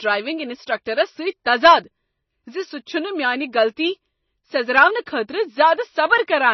Driving instructors سۭتۍ تضادٕ ز سۄ چھےٚ نہٕ میانہ غلطی سیٔزراونہٕ خٲطرٕ زیٛادٕ صبٕر کران۔